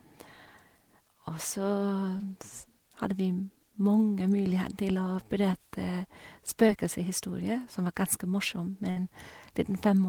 Og så s hadde vi m mange mulighet til å berette spøkelseshistorier, som var ganske morsomt med en liten femåring.